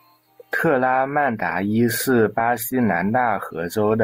特拉曼达伊是巴西南大河州